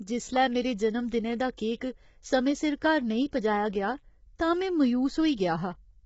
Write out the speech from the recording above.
जिसलै मेरे जनम दिनै दा केक समें सिर घर नेईं पजाया गेआ तां में मायूस होई गेआ हा।